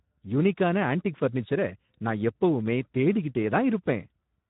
யுனிக்கான antique ஃபர்னிச்சர நான் எப்பவுமே தேடிக்கிட்டே தான் இருப்பேன்.